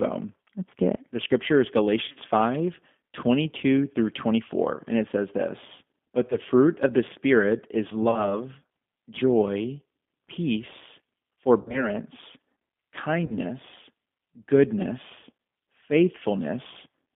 Devo. Let's do it. The scripture is Galatians 5 22 through 24. And it says this But fruit of the Spirit is love, joy, peace, forbearance, kindness, goodness, faithfulness,